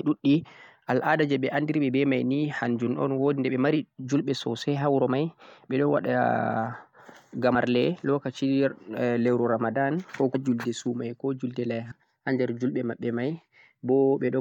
luɗɗi, al'ada je ɓe andiri ɓe mai ni hanjum un wo de ɓe ɗo mari julɓe sosai ha wuro mai, ɓe ɗo waɗa gamarle lokaci leuru Ramadhan ,kukuma julde sumaye ko julde laiha, ha der julɓe maɓɓe mai bo ɓe ɗo